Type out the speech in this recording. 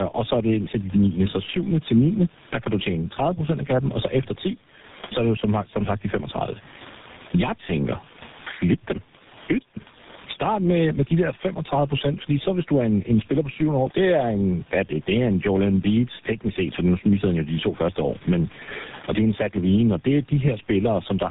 og så er det indtil dit 9. Så 7. til 9. der kan du tjene 30% af kappen, og så efter 10, så er det jo som, som sagt de 35. Jeg tænker, flip dem. Byt dem. Start med, med de der 35 procent, fordi så hvis du er en, en spiller på syvende år, det er en, hvad er det, det er en Joel Embiid, teknisk set, for nu missede han jo de to første år, men, og det er en Zach Levine, og det er de her spillere, som der